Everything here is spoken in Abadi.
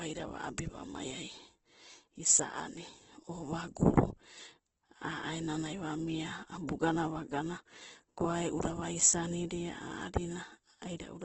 vaida, va abi va mai'ai isa'ani, o vaguru a'aenana va mia abugana gana va gana, goae'uda vaisanida, aida'uda